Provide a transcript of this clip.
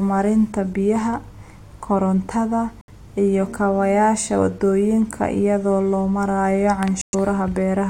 horumarinta biyaha, korontada, iyo kaabayaasha waddooyinka iyadoo loo marayo canshuuraha beeraha.